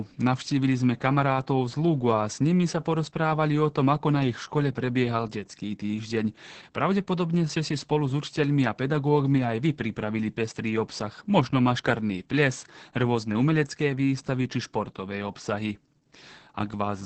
Navštívili sme kamarátov z Lugu a s nimi sa porozprávali o tom, ako na ich škole prebiehal detský týždeň. Pravdepodobne ste si spolu s učiteľmi a pedagógmi aj vy pripravili pestrý obsah, možno maškarný ples, rôzne umelecké výstavy či športové obsahy. Ak vás